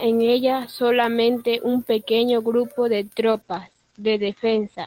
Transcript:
en ella solamente un pequeño grupo de tropas de defensa.